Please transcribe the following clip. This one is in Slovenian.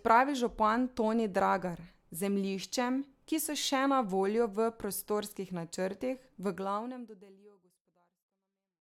pravi župan Toni Dragar, zemljiščem, ki so še na voljo v prostorskih načrtih, v glavnem dodelijo gospodarsko